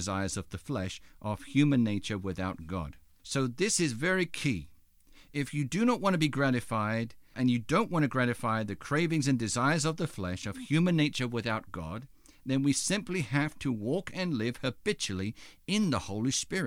desires of the flesh, of human nature without God. So, this is very key. If you do not want to be gratified, and you don't want to gratify the cravings and desires of the flesh, of human nature without God, then we simply have to walk and live habitually in the Holy Spirit,